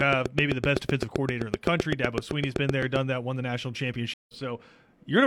have maybe the best defensive coordinator in the country. Dabo Swinney's been there, done that, won the national championship. So you're in a